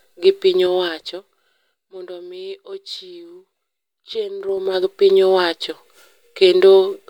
gi piny owacho mondo mi ochiw chenro mag piny owacho kendo